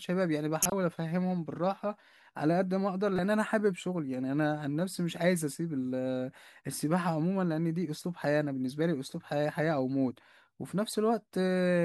الشباب يعني بحاول افهمهم بالراحه على قد ما اقدر لان انا حابب شغلي يعني انا عن نفسي مش عايز اسيب ال- السباحه عموما لان دي اسلوب حياه انا بالنسبه لي اسلوب حياه حياه او موت وفي نفس الوقت آه،